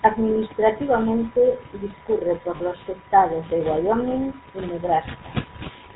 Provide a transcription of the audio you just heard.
Administrativamente, discurre por los estados de Wyoming y Nebraska.